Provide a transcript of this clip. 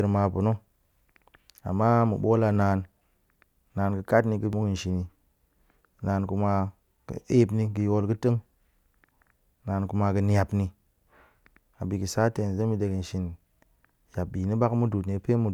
ma pa̱ na̱, ama ma̱ bool a naan, naan ga̱ kat ni ga̱ muk nshin ni, naan kuma ga̱ ep ni ga̱ yol ga̱teng, naan kuma ga̱ niap ni. A bi ga̱ sa ta̱ hen zem yi ɗe ga̱n shin jap bi na̱ ɓak mudu'ut niefe